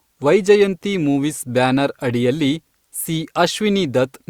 Vaijayanti movies banner ಅಡಿಯಲ್ಲಿ C. Ashwini Dutt